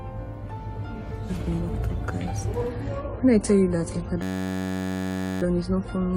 locked up, guys. When I tell you that Ibadan is not for me, this is the